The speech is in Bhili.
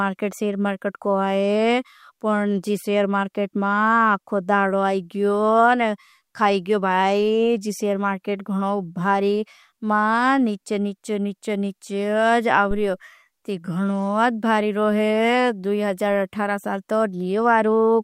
मार्केट। सेर मार्केट को आये पण जी सेर मार्केट मा अख मा निचे निचे निचे। निचे जावरियो ती गणोद भारी रोहे साल तो लिए वारू